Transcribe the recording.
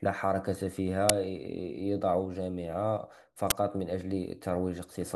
لا حركة فيها ي- يضع جامعة فقط من أجل ترويج